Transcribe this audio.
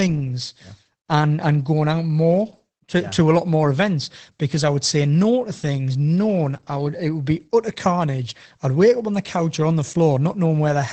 things yeah. and and going out more to, yeah. to a lot more events because I would say no to things, known I would it would be utter carnage. I'd wake up on the couch or on the floor, not knowing where the